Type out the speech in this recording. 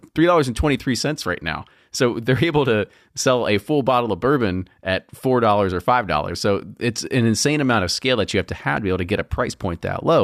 three dollars and 23 cents right now so they're able to sell a full bottle of bourbon at four dollars or five dollars so it's an insane amount of scale that you have to have to be able to get a price point that low